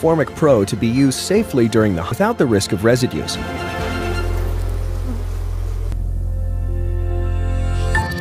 Formic Pro to be used safely during the honey without the risk of residues.